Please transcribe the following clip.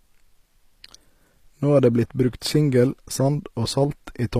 Nå er det blitt brukt singel, sand og salt i